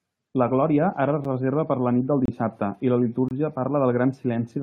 La Glòria ara es reserva per a la nit del dissabte i la litúrgia parla del gran silenci